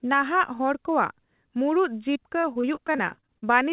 ᱱᱟᱦᱟᱜ ᱦᱚᱲ ᱠᱚᱣᱟᱜ ᱢᱩᱬᱩᱫ ᱡᱤᱵᱠᱟᱹ ᱦᱩᱭᱩᱜ ᱠᱟᱱᱟ ᱵᱟᱹᱱᱤᱡ